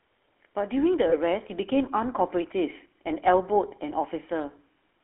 but during the arrest he became uncooperative and elbowed an officer